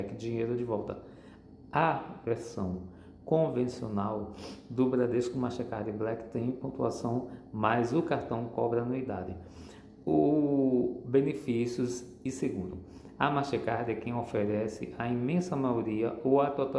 dinheiro de volta. A versão convencional do Bradesco Mastercard Black tem pontuação, mas o cartão cobra anuidade. O benefícios e seguro. A Mastercard é quem oferece a imensa maioria ou a